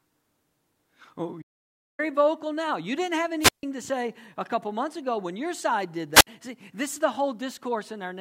Oh, very vocal now. You didn't have anything to say a couple months ago when your side did See, this is the whole discourse in our